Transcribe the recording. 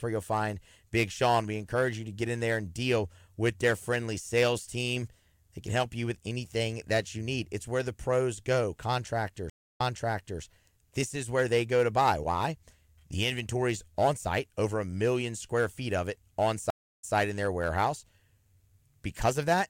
where you'll find Big Sean. We encourage you to get in there and deal with their friendly sales team. They can help you with anything that you need. It's where the pros go, contractors. This is where they go to buy. Why? The inventory's on site, over a million square feet of it on site in their warehouse. Because of that,